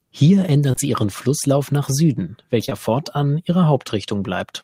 Hier ändert sie ihren Flusslauf nach Süden, welcher fortan ihre Hauptrichtung bleibt.